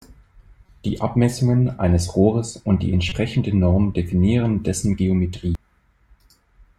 Die Abmessungen eines Rohres und die entsprechende Norm definieren dessen Geometrie.